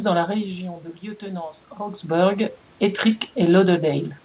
dans la région de lieutenance Roxburgh, Ettrick and Lauderdale.